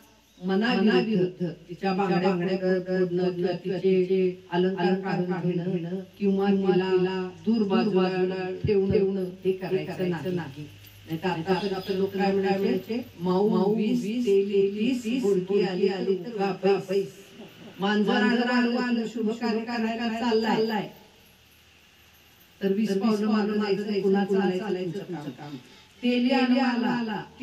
मनाविरुद्ध तिच्या बांगड्या फोड फोडणं किंवा तिचे अलंकार काढून घेणं किंवा तिला दूर बाजूला ठेवणं हे करायचं नाही नाही तर आतापर्यंत लोक काय म्हणायचे माऊ वीस तेली तीस बुडकी आली तर उगा बैस मांजर आडवा आलं तुम्ही शुभ कार्य करायला चाललाय तर वीस पावलं मागं जायचं पुन्हा चालायचं तुमचं काम तेली आडवा आला